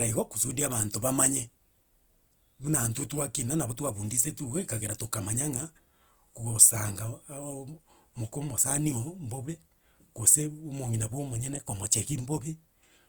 igo, kusudi abanto bamanye, buna intwe twakina, nabo twabundisetwe iga ekagera tokamanya ng'a gosanga auum moko omosani ogo, mbobe, gose omong'ina bwa omonyene komochegi mbobe,